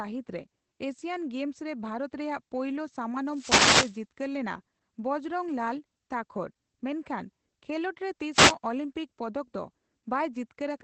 ᱥᱟᱹᱦᱤᱛᱨᱮ ᱮᱥᱤᱭᱟᱱ ᱜᱮᱢᱥᱨᱮ ᱵᱷᱟᱨᱚᱛ ᱨᱮᱭᱟᱜ ᱯᱳᱭᱞᱳ ᱥᱟᱢᱟᱱᱚᱢ ᱯᱚᱫᱚᱠᱮ ᱡᱤᱛᱠᱟᱹᱨ ᱞᱮᱱᱟ ᱵᱚᱡᱽᱨᱚᱝ ᱞᱟᱞ ᱛᱟᱠᱷᱚᱨ, ᱢᱮᱱᱠᱷᱟᱱ ᱠᱷᱮᱞᱚᱸᱰᱨᱮ ᱛᱤᱥᱦᱚᱸ ᱚᱞᱤᱢᱯᱤᱠ ᱯᱚᱫᱚᱠ ᱫᱚ ᱵᱟᱭ ᱡᱤᱛᱠᱟᱹᱨ